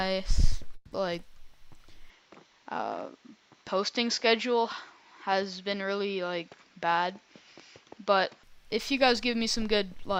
like uh, posting schedule has been really like bad, but if you guys give me some good like